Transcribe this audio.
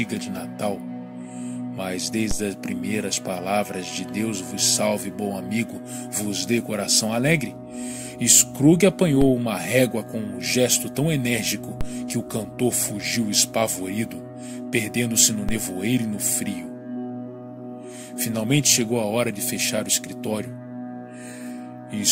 de Natal. Mas desde as primeiras palavras de Deus vos salve, bom amigo, vos dê coração alegre, Scrooge apanhou uma régua com um gesto tão enérgico que o cantor fugiu espavorido, perdendo-se no nevoeiro e no frio. Finalmente chegou a hora de fechar o escritório.